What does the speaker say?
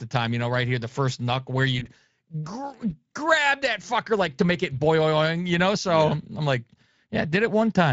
the time, you know, right here the first knuck where you'd gr- grab that fucker like to make it boing, you know? So yeah. I'm like, yeah, did it one time.